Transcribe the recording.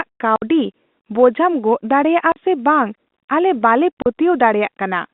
ᱠᱟᱹᱣᱰᱤ ᱵᱚᱡᱷᱟᱢ ᱜᱚᱜ ᱫᱟᱲᱮᱭᱟᱜᱼᱟ ᱥᱮ ᱵᱟᱝ ᱟᱞᱮ ᱵᱟᱞᱮ ᱯᱟᱹᱛᱭᱟᱹᱣ ᱫᱟᱲᱮᱭᱟᱜ ᱠᱟᱱᱟ ᱾